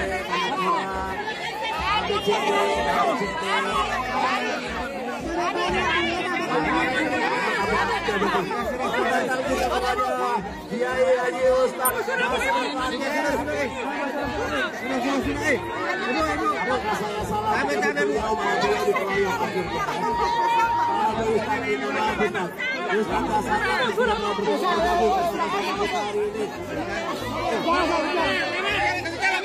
anak-anak, Abe cinta, Abe cinta. Abe, Abe, Abe, Abe, Haji Haji Ustaz. bersama